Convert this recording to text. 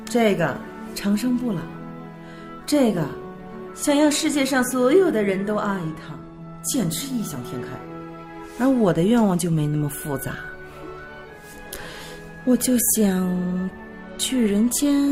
这个长生不老，这个想要世界上所有的人都爱他，简直异想天开。而我的愿望就没那么复杂，我就想去人间